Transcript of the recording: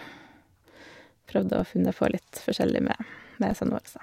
Prøvd å funnet på litt forskjellig med med sønnen våres óg.